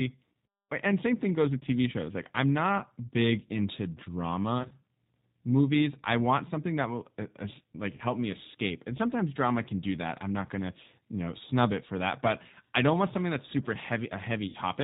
and same thing goes with TV shows. Like I'm not big into drama movies. I want something that will uh, like help me escape, and sometimes drama can do that. I'm not gonna you know snub it for that, but I don't want something that's super heavy a heavy topic.